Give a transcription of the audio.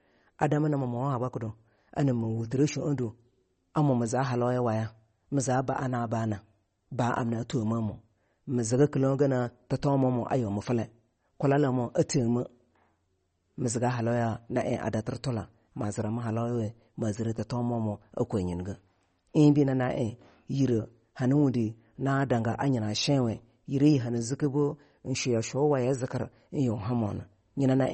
danama mwowa habaka nama wutire sheaw du amu mii ze halawaya mii za ba'a na bana ba amna thomamah mii zigi killaugane, thitomuwamu a yuwa mii filleh kulalamo a themeh mii ziga halauya na eing a datir tula ma zirana halauya ma zire thitomuwa kwanye ige eing be nyina na eing yire hani wundi na danga nyina shenwe yire yi hani zikki bu eing shuh yeshu wa yea zikira eing yun hamo na nyina na